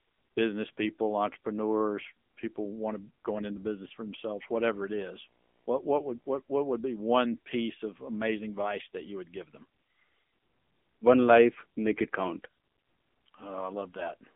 business people, entrepreneurs, people want to going into business for themselves, whatever it is? What what would what what would be one piece of amazing advice that you would give them? One life, make it count. Oh, I love that.